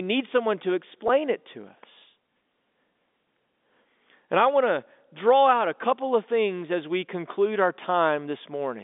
need someone to explain it to us. And I want to draw out a couple of things as we conclude our time this morning.